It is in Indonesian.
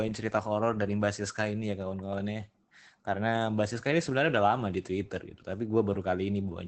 cerita horor dari Mbak Siska ini ya kawan-kawan ya. Karena Mbak Siska ini sebenarnya udah lama di Twitter gitu, tapi gue baru kali ini bawain